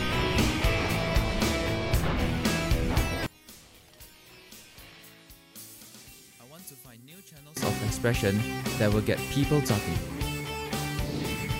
I want to find new channels of expression that will get people talking.